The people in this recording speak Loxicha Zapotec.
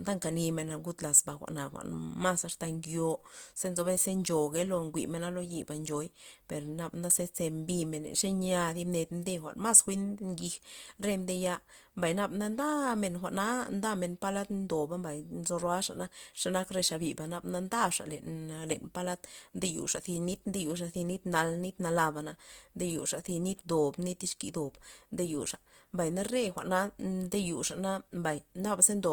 jwa'nta nkeni men ngud laz jwa'na jwa'n mas ta ngio ze ncho bes nchoga njwi'mena lo yib pa nchoy per nabana ze ze mblimen xe nya zib mden jwa'n mas njig re mde ya mbay naba na nda men jwa'na ndamen palad ndoba mbay nzo ro' axana xe nak re xa biba' naba na ndaxa len- len palad ndeyuxa thi nit nde yuxa thi nit nal thi nit nalabana nde yuxa thi nit ndob exki ndob nde yuxa mbay na re jwa'na ndeyuxana naba ze